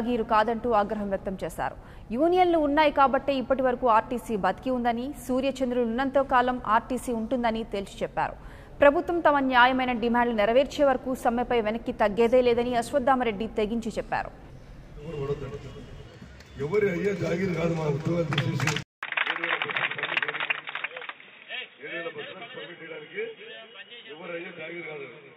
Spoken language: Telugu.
జాగీరు కాదంటూ ఆగ్రహం వ్యక్తం చేశారు యూనియన్లు ఉన్నాయి కాబట్టే ఇప్పటి వరకు ఆర్టీసీ బతికి ఉందని సూర్యచంద్రులు ఉన్నంత కాలం ఆర్టీసీ ఉంటుందని తేల్చి చెప్పారు ప్రభుత్వం తమ న్యాయమైన డిమాండ్లు నెరవేర్చే వరకు సమ్మెపై వెనక్కి తగ్గేదే లేదని అశ్వత్థామరెడ్డి తెగించి చెప్పారు ఎవరు అయ్యా జాగీరు కాదు మా ఉద్యోగాలు తీసేసి ఏడు వేల పర్సెంట్ పర్మిట్ ఏడు వేల పర్సెంట్ పర్మిట్ చేయడానికి ఎవరు అయ్యే జాగీరు కాదు